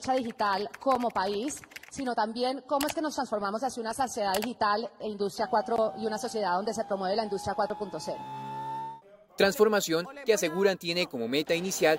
digital como país, sino también cómo es que nos transformamos hacia una sociedad digital e industria 4 y una sociedad donde se promueve la industria 4.0. Transformación que aseguran tiene como meta inicial